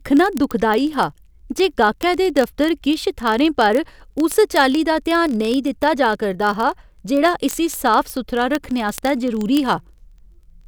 दिक्खना दुखदाई हा जे गाह्कै दे दफतर किश थाह्रें पर उस चाल्ली दा ध्यान नेईं दित्ता जा करदा हा जेह्ड़ा इस्सी साफ सुथरा रक्खने आस्तै जरूरी हा।